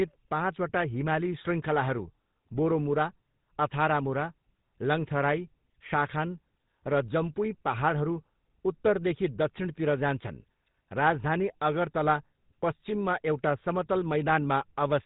पाँचवटा हिमाली शृङ्खलाहरू बोरोमुरा, अथारामुरा, लङ्थराई, शाखान र जम्पुई पाहाडहरू उत्तरदेखि दक्षिणतिर जान्छन्, राजधानी अगरतला पश्चिममा एउटा समतल मैदानमा अवस्थित